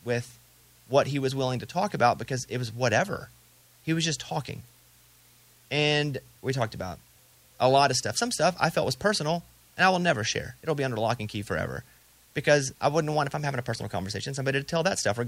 with what he was willing to talk about because it was whatever. He was just talking. And we talked about a lot of stuff. Some stuff I felt was personal and I will never share. It'll be under lock and key forever because I wouldn't want, if I'm having a personal conversation, somebody to tell that stuff,